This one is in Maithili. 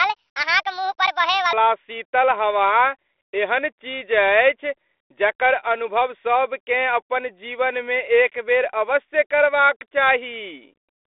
अहाँक मुँह पर बहयवला शीतल हवा एहन चीज अछि जकर अनुभव सभकेँ अपन जीवनमे एक बेर अवश्य करबाक चाही।